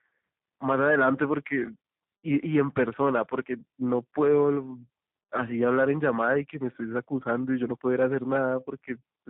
más adelante porque, y, y en persona, porque no puedo así hablar en llamada y que me estés acusando y yo no poder hacer nada porque